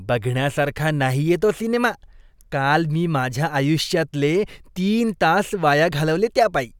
बघण्यासारखा नाहीये तो सिनेमा. काल मी माझ्या आयुष्यातले तीन तास वाया घालवले त्यापायी.